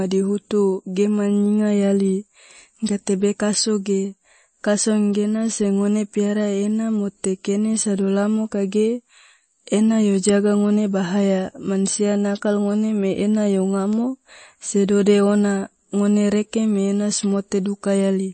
madihutu ge ma nyinga yali, gatebe kaso ge, kaso nggena se ngone piara ena mote kene sado lamo kage ena yo jaga ngone bahaya, mansia nakal ngone me ena yo ngamo se dode ona, ngone reke me ena smote duka yali.